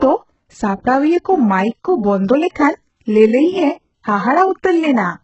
ᱥᱟᱯᱲᱟᱣᱤᱭᱟᱹᱠᱚ ᱢᱟᱭᱤᱠ ᱠᱚ ᱵᱚᱱᱫᱚ ᱞᱮᱠᱷᱟᱱ ᱞᱟᱹᱞᱟᱹᱭᱤᱡ ᱮ ᱦᱟᱦᱟᱲᱟᱜ ᱩᱛᱟᱹᱨ ᱞᱮᱱᱟ ᱾